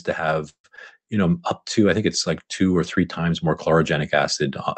to have, you know, up to, I think it's like two or three times more chlorogenic acid uh, than,